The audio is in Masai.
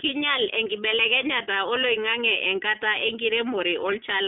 kinyial enkibelekenyata oloingange enkataa enkiremore olchala.